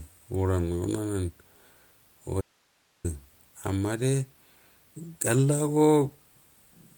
huran nan amma de hala go